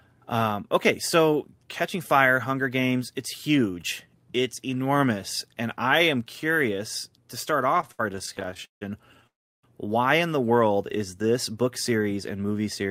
Um, okay, so Catching Fire, Hunger Games, it's huge, it's enormous, and I am curious to start off our discussion. Why in the world is this book series and movie